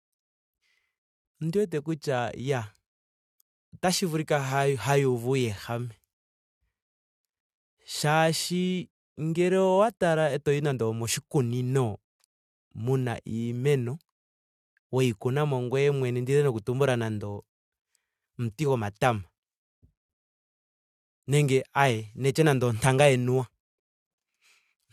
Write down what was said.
ondi wete kutya iya otashi vulika hawi uvu uuwehame. shaashi ngele oa tala etoyi moshikunino muna iimeno. weyi kuna mo ngweye mwene. nda dhina oku tumbula nenge omuti gomatama. Aye nandi tye nando etanga yenuwa.